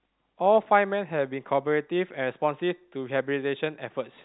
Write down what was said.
all five men have been cooperative and responsive to rehabilitation efforts